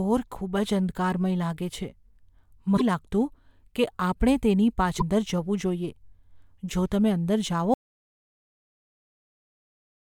ખૂબ જ અંધકારમય લાગે છે. લાગતું કે આપણે તેની પાછળ અંદર જવું જોઈએ. જો તમે અંદર જાઓ